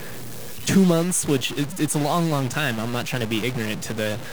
two months, which it's a long, long time. I'm not trying to be ignorant to the